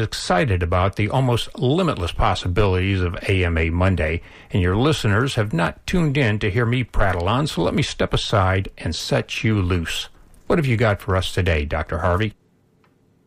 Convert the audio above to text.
excited about the almost limitless possibilities of AMA Monday, and your listeners have not tuned in to hear me prattle on, so let me step aside and set you loose. What have you got for us today, Dr. Harvey?